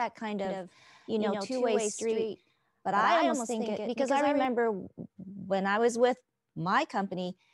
that kind of, you know, two way street. But I almost think it because I remember when I was with my company,